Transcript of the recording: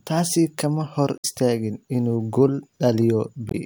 taasi kama hor istaagin inuu gool dhaliyo